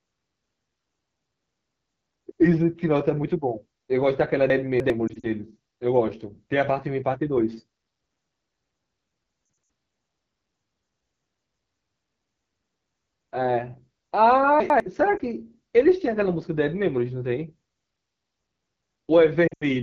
Esse Knot é muito bom. Eu gosto daquela Dead Memories deles. Eu gosto. Tem a parte um e parte dois. É. Ah, será que eles têm aquela música Dead Memories, não tem? Ou é Vermilion?